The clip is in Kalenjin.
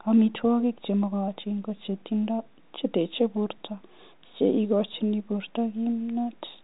Amitwokik che mokotin ko che teche borto, che ikochin borto kimnatet